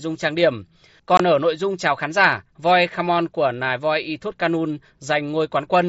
dung trang điểm. Còn ở nội dung chào khán giả, voi Khamon của nài voi Y Thốt Kanun giành ngôi quán quân.